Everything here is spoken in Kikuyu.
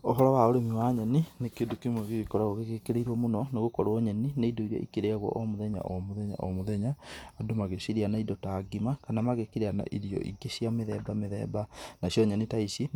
Ũhoro wa ũrĩmi wa nyeni, nĩ kĩndũ kĩmwe gĩgĩkoragwo gĩgĩkĩrĩirwo mũno. Nĩgũkorwo nyeni nĩ indo iria ikĩrĩagwo o mũthenya o mũthenya o mũthenya, Andũ magĩcirĩa na indo ta ngima, kana magĩkĩrĩa na irio ingĩ cia mĩthemba mĩthemba. Nacio nyeni ta ici,